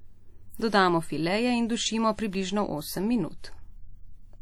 Dodamo fileje in dušimo približno osem minut.